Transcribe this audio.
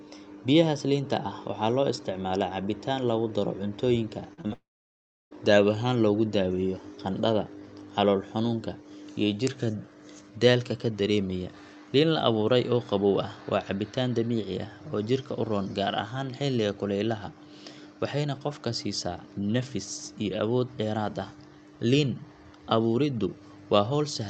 Biyahaas liinta ah waxaa loo isticmaalaa cabitaan, lagu daro cuntooyinka ama dawo ahaan loogu daweeyo qandhada, calool xanuunka iyo jirka daalka ka dareemaya. Liin la awooray oo qabow ah waa cabitaan dabiici ah oo jidhka u roon gaar ahaan xilliga kulaylaha, waxayna qofka siisaa nafis iyo awood dheeraad ah. Liin awooridu waa hawl sahlan